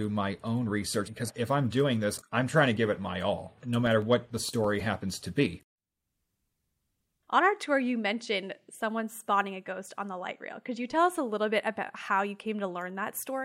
my own research because if I'm doing this, I'm trying to give it my all, no matter what the story happens to be. On our tour, you mentioned someone spotting a ghost on the light rail. Could you tell us a little bit about how you came to learn that story?